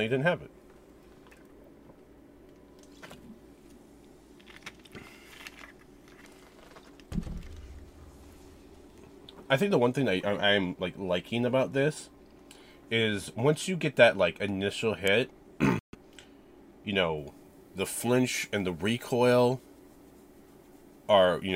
it didn't have it. I think the one thing that I, am like liking about this is once you get that like initial hit, you know, the flinch and the recoil are you